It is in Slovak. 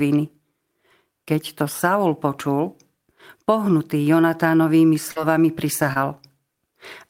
viny. Keď to Saul počul, pohnutý Jonatánovými slovami prisahal.